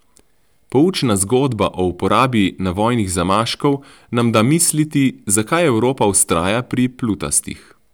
Poučna zgodba o uporabi navojnih zamaškov nam da misliti, zakaj Evropa vztraja pri plutastih.